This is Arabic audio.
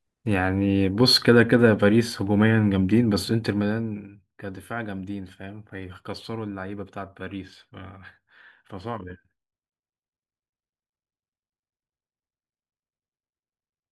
يعني بص كده كده باريس هجوميا جامدين بس انتر ميلان كدفاع جامدين فاهم فيكسروا اللعيبة بتاعت باريس ف... فصعب يعني.